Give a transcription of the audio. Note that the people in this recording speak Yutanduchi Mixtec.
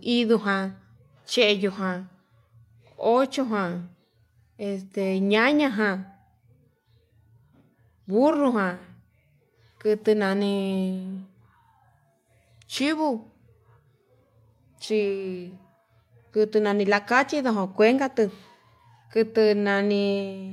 iindoján, cheyoján ocho jan este ñaña ján burro jan kutu nani chivo chí kutu nani lakachi kuenka tuu kutu nani